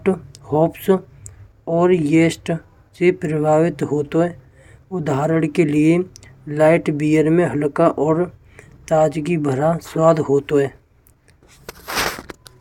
होप्स। और यीस्ट से प्रभावित होता है। उदाहरण के लिए लाइट बीयर में हल्का और ताजगी भरा स्वाद होता है।